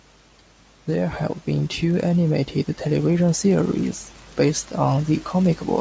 There have been two animated television series, based on the comic